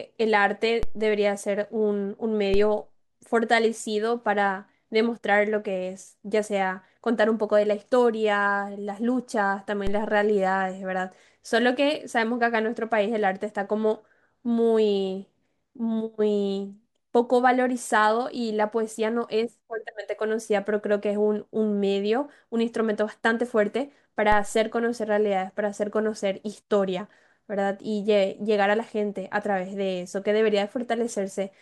el arte debería ser un, un medio fortalecido para demostrar lo que es, ya sea contar un poco de la historia, las luchas, también las realidades, ¿verdad? Solo que sabemos que acá en nuestro país el arte está como muy, muy poco valorizado y la poesía no es fuertemente conocida, pero creo que es un, un medio, un instrumento bastante fuerte para hacer conocer realidades, para hacer conocer historia, ¿verdad? Y lle- llegar a la gente a través de eso, que debería de fortalecerse